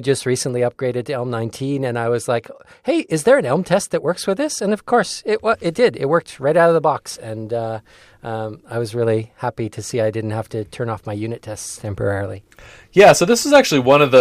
just recently upgraded to Elm 19, and I was like, "Hey, is there an Elm Test that works with this?" And of course, it it did. It worked right out of the box, and uh, um, I was really happy to see I didn't have to turn off my unit tests temporarily. Yeah, so this is actually one of